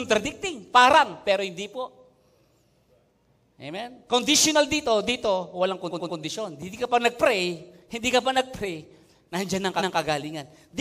contradicting. Parang, pero hindi po. Amen? Conditional dito, dito, walang kondisyon. Hindi ka pa nag-pray, hindi ka pa nag-pray, nandyan ang kagalingan.